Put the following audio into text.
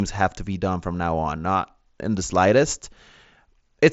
have to be done from now on. Not in the slightest. It's